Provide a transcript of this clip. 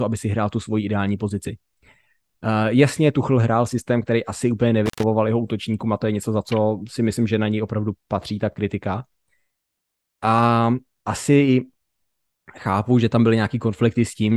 aby si hrál tu svoji ideální pozici. Eh, jasně, Tuchl hrál systém, který asi úplně nevyhovoval jeho útočníkům a to je něco, za co si myslím, že na ní opravdu patří ta kritika. A asi chápu, že tam byly nějaký konflikty s tím,